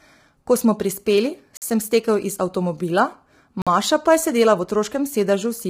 Ko smo prispeli, sem stekel iz avtomobila, Maša pa je sedela v otroškem sedežu v